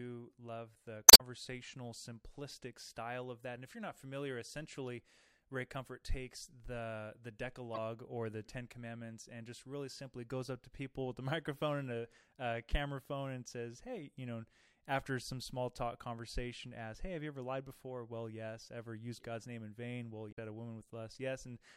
do love the conversational, simplistic style of that. And if you're not familiar, essentially, Ray Comfort takes the the Decalogue or the Ten Commandments and just really simply goes up to people with a microphone and a, a camera phone and says, "Hey, you know." After some small talk conversation, asks, "Hey, have you ever lied before?" Well, yes. Ever used God's name in vain? Well, at a woman with lust? Yes, and